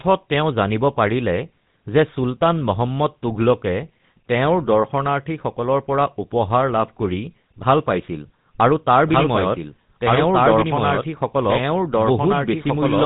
তেওঁ জানিব পাৰিলে যে চুলতান মহম্মদ তুঘলকে তেওঁৰ দৰ্শনাৰ্থীসকলৰ পৰা উপহাৰ লাভ কৰি ভাল পাইছিল, আৰু তাৰ বিনিময়ত তেওঁৰ দৰ্শনাৰ্থীসকলক বহুত বেছি মূল্যৰ